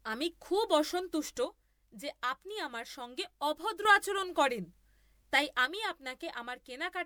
আমি খুব অসন্তুষ্ট যে আপনি আমার সঙ্গে অভদ্র আচরণ করেন, তাই আমি আপনাকে আমার কেনাকাটার